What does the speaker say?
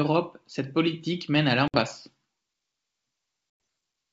Europe, cette politique mène à l’impasse.